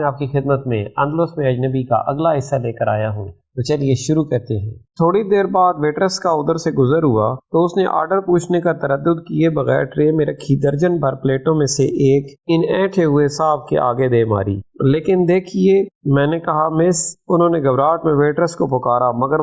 मैं आपकी खिदमत में अंदलुस में अजनबी का अगला हिस्सा लेकर आया हूं तो चलिए शुरू करते हैं थोड़ी देर बाद वेटरस का उधर से गुजर हुआ तो उसने ऑर्डर पूछने का तरद किए बगैर ट्रे में रखी दर्जन भर प्लेटों में से एक इन ऐठे हुए साहब के आगे दे मारी लेकिन देखिए मैंने कहा मिस उन्होंने घबराहट में वेटरस को पुकारा मगर